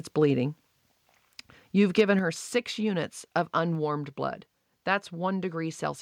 that's bleeding. You've given her six units of unwarmed blood. That's one degree Celsius